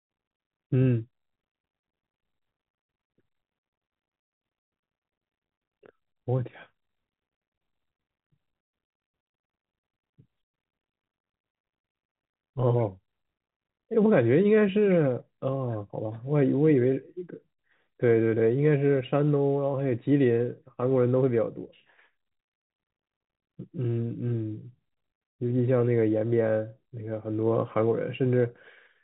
嗯，我天，哦，哎，我感觉应该是，哦，好吧，我以我以为一个，对对对，应该是山东，然后还有吉林，韩国人都会比较多。嗯嗯，尤其像那个延边，那个很多韩国人，甚至